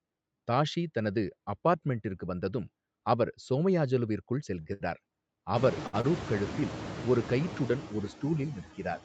தாஷி தனது அபார்ட்மெண்டிற்கு வந்ததும், அவர் சோமயாஜுலுவிற்குள் செல்கிறார், அவர் அரூப் கழுத்தில் ஒரு கயிற்றுடன் ஒரு ஸ்டூலில் நிற்கிறார்.